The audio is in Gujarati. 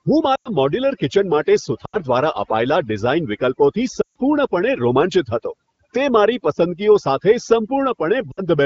હું મારા મોડ્યુલર કિચન માટે સુથાર દ્વારા અપાયેલા ડિઝાઈન વિકલ્પોથી સંપૂર્ણપણે રોમાંચિત હતો. તે મારી પસંદગીઓ સાથે સંપૂર્ણપણે બંધ